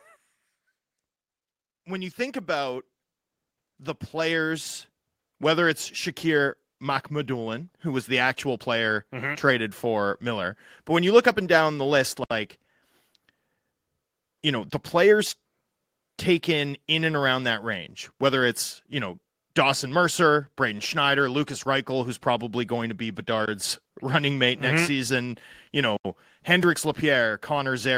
when you think about the players, whether it's Shakir Mukhamadullin, who was the actual player mm-hmm. traded for Miller, but when you look up and down the list, like, you know, the players taken in and around that range, whether it's, you know, Dawson Mercer, Braden Schneider, Lukas Reichel, who's probably going to be Bedard's running mate mm-hmm. next season, you know, Hendrix Lapierre, Connor